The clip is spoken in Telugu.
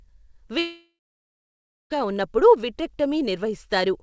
ఉన్నప్పుడు విట్రెక్టమీ నిర్వహిస్తారు.